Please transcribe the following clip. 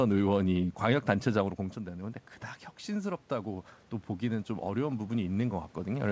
전 의원이 광역단체장으로 공천되는 건데 그닥 혁신스럽다고 또 보기는 좀 어려운 부분이 있는 것 같거든요. 그래서